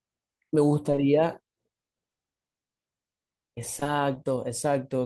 me gustaría, exacto, exacto,